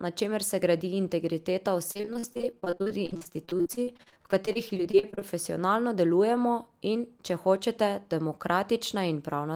na čemer se gradi integriteta osebnosti pa tudi institucij, v katerih ljudje profesionalno delujemo, in, če hočete, demokratična in pravna